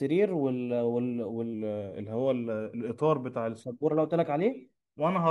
السرير وال وال وال آه، اللي هو ال- الاطار بتاع السبوره اللي قلت لك عليه وانا